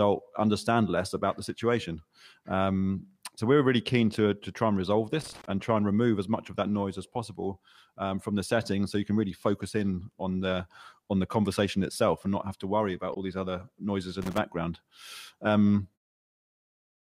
result, understand less about the situation. Um, so we're really keen to to try and resolve this and try and remove as much of that noise as possible um, from the setting, so you can really focus in on the on the conversation itself and not have to worry about all these other noises in the background. Um, so we've been